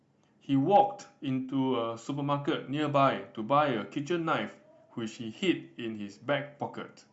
he walked into a supermarket nearby to buy a kitchen knife which he hid in his back pocket